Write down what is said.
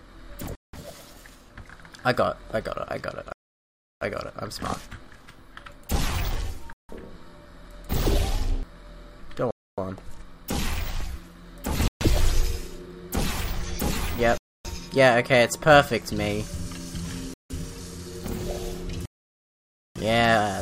I got, I got it, I got it, I got it, I'm smart. Go on. Yep, yeah, okay, it's perfect, me. Yeah,